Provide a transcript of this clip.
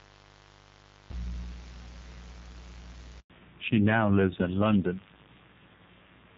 She now lives in London.